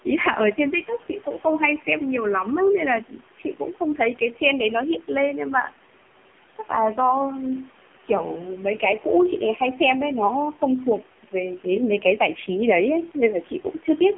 ý là ở trên TikTok chị cũng không hay xem nhiều lắm ấy, nên là chị cũng không thấy cái trend đấy nó hiện lên nhưng mà chắc là do kiểu mấy cái cũ chị hay xem ấy nó không thuộc về cái mấy cái giải trí đấy ấy, nên là chị cũng chưa biết